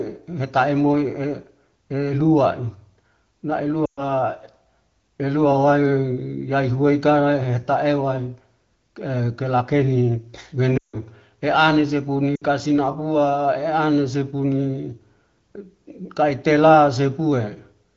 heta emoi eluai, laielua elua wai yayhuweka heta ewuw kelakeli welau. Eane sipuna kasinapua, eane sepuni, eane sepuni, kai tela, sepue